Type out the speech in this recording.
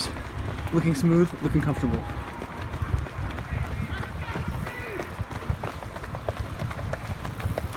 Looking smooth, looking comfortable.